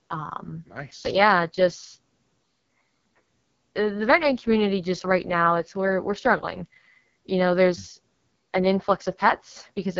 Um, nice. But yeah, just uh, the veterinary community just right now it's where we're struggling you know mm-hmm. there's an influx of pets because of